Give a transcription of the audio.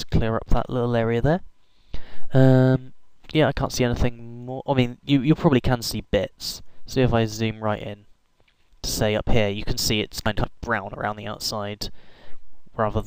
clear up that little area there. Um, yeah, I can't see anything more. I mean, you, you probably can see bits. So if I zoom right in, to say up here, you can see it's kind of brown around the outside rather